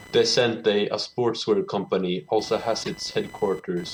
Descente, a sportswear company, also has its headquarters